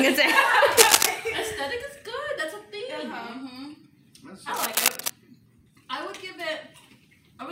a 10. Aesthetic is good. That's a thing. Uh -huh. mm -hmm. I like it. I would give it, I would